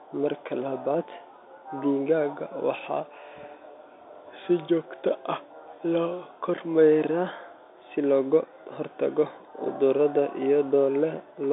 Marka labaad, digaagga waxaa si joogto ah loo kormeeraa si looga hortago cudurro, iyadoo